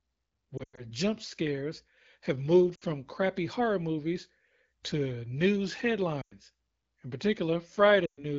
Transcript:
Where jump scares have moved from crappy horror movies to news headlines, in particular Friday news